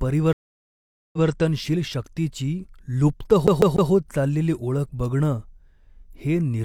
परिवर्तनशील शक्तीची लुप्त होत चाललेली ओळख बघणं हे